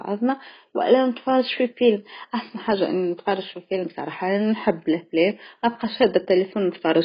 بعضنا، وإلا نتفرج في فيلم أحسن حاجة أنو نتفرج في فيلم صراحة لأنو نحب الأفلام أبقى شادة التيليفون نتفرج